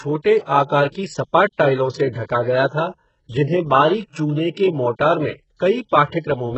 छोटे आकार की सपाट टाइलों से ढका गया था, जिन्हें बारीक चूने के मोर्टार में कई पाठ्यक्रमों